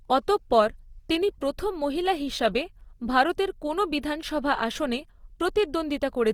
অতঃপর তিনি প্রথম মহিলা হিসাবে ভারতের কোনও বিধানসভা আসনে প্রতিদ্বন্দ্বিতা